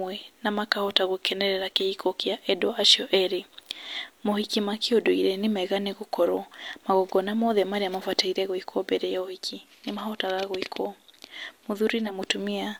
na makahota gũkenerera kĩhiko kĩa andũ acio erĩ. Mohiki makĩũndũire nĩmega tondũ magongona mothe mekagwo mbere ya ũhiki, nĩmahotaga gũĩkwo. Mũthuri na mũtumia,